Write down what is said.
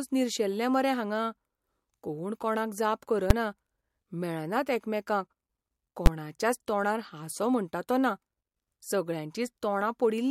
निर्शेल्लें मरे हांगां. कोण कोणाक जाप करना, मेळनात एकामेकांक, कोणाच्याच तोंडार हांसो म्हुण्टा तो ना, सगळ्यांचींच तोंडां पडिल्लीं.